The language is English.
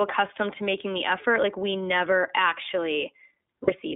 accustomed to making the effort, like we never actually receive